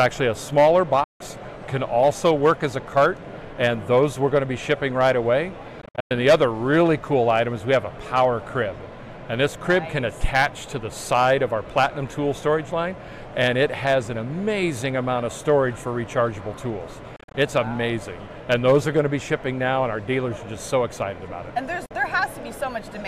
actually a smaller box, can also work as a cart, and those we're going to be shipping right away. And then the other really cool item is we have a power crib. And this crib nice. can attach to the side of our Platinum tool storage line, and it has an amazing amount of storage for rechargeable tools. It's wow. amazing. And those are going to be shipping now, and our dealers are just so excited about it. And there's there has to be so much